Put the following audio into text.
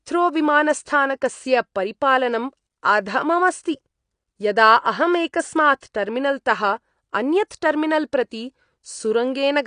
हीथ्रोविमानस्थानकस्य परिपालनम् अधमम् अस्ति। यदा अहम् एकस्मात् टर्मिनल्तः अन्यत् टर्मिनल् प्रति सुरङ्गेन